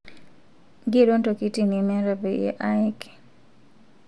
Nkero ntokitin nimiata payie ayeki